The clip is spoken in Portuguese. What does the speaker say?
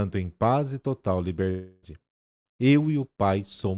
em paz e total liberdade. Eu e o Pai somos